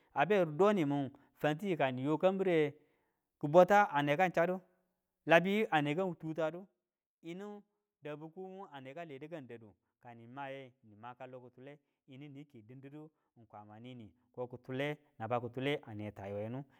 a be doni min fantiyu kaniyo kambire. Kibwata ane kang chadu, labiyu ane ka tutadi yiwu dabu kumu anekang ledu kanin dadi, kani maye ni mak lokitule yini nike din didi kwama nini ko kitule naba kitule ane taiwe nu,